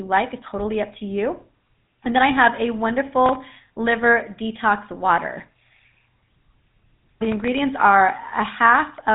you like, totally up to you. And then I have a wonderful liver detox water. The ingredients are a half